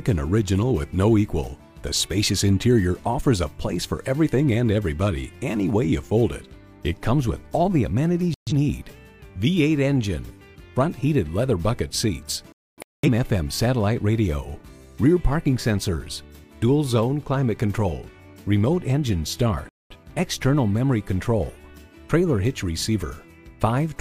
original with no equal. The spacious interior offers a place for everything and everybody, any way you fold it. It comes with all the amenities need. V8 engine, front heated leather bucket seats, AM FM satellite radio, rear parking sensors, dual zone climate control, remote engine start, external memory control, trailer hitch receiver, 5